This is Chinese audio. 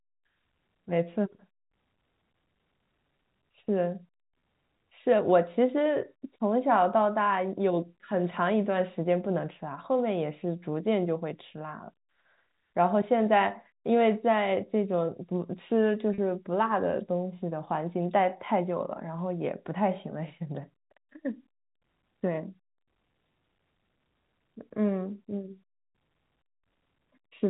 每次是。是我其实从小到大有很长一段时间不能吃辣，后面也是逐渐就会吃辣了。然后现在因为在这种不吃就是不辣的东西的环境待太久了，然后也不太行了。现在对，嗯嗯，是